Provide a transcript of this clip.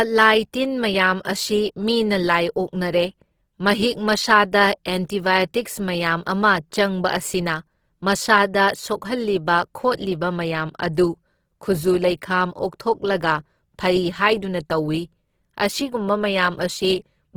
ꯂꯥꯏ ꯇꯤꯟ ꯃꯌꯥꯝ ꯑꯁꯤ ꯃꯤꯅ ꯂꯥꯏ ꯑꯣꯛꯅꯔꯦ ꯃꯍꯤꯛ ꯃꯁꯥꯗ ꯑꯦꯟꯇꯤꯕꯥꯏꯑꯣꯇꯤꯛꯁ ꯃꯌꯥꯝ ꯑꯃ ꯆꯪꯕ ꯑꯁꯤꯅ ꯃꯁꯥꯗ ꯁꯣꯛꯍꯜꯂꯤꯕ ꯈꯣꯠꯂꯤꯕ ꯃꯌꯥꯝ ꯑꯗꯨ ꯈꯨꯖꯨ ꯂꯩꯈꯥꯝ ꯑꯣꯛꯊꯣꯛꯂꯒ ꯐꯩ ꯍꯥꯢꯗꯨꯅ ꯇꯧꯢ, ꯑꯁꯤꯒꯨꯝꯕ ꯃꯌꯥꯝ ꯑꯁꯤ